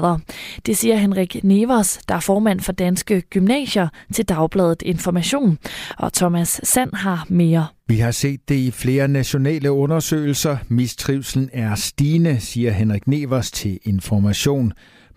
Det siger Henrik Nevers, der er formand for Danske Gymnasier, til Dagbladet Information. Og Thomas Sand har mere. Vi har set det i flere nationale undersøgelser. Mistrivselen er stigende, siger Henrik Nevers til Information.